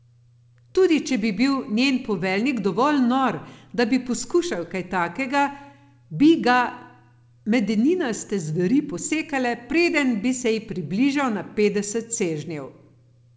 Tudi če bi bil njen poveljnik dovolj nor, da bi poskušal kaj takega, bi ga Medeninaste zveri posekale, preden bi se ji približal na petdeset sežnjev.